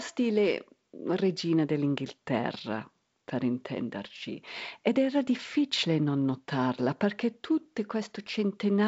stile regina dell'Inghilterra, per intenderci, ed era difficile non notarla perché tutte queste centinaia